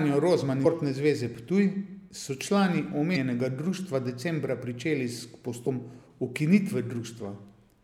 Rozman Športne zveze Ptuj, so člani omenjenega društva decembra pričeli s postopkom ukinitve društva.